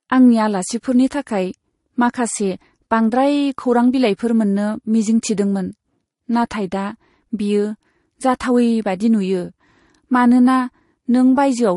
आंनि आलासिफोरनि थाखाय माखासे बांद्राय खौरां बिलाइफोर मोन्नो मिजिं थिदोंमोन, नाथाय दा बेयो जाथावै बायदि नुयो, मानोना नों बायजोआव